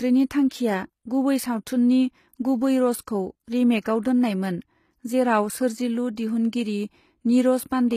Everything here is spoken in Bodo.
थांखिआ गुबै सावथुननि गुबै रसखौ रिमेकआव दोननायमोन, जेराव सोर्जिलु दिहुनगिरि निरज